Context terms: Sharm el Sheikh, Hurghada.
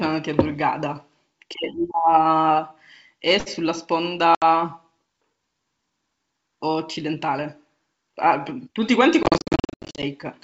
siamo andati a Hurghada, che è la- è sulla sponda occidentale. Ah, p- tutti quanti conoscono Sharm el Sheikh,